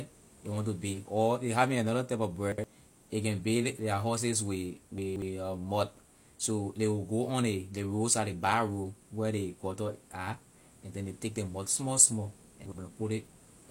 they want to build or they having another type of bird a can build their houses with mud so ley will on the road side the bad road where the gutter are and then they take the mud small small and go and put it